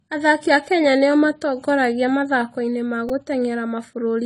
Athaki a Kenya nĩo matongoragia mathako-inĩ ma gũteng'era mabũrũri.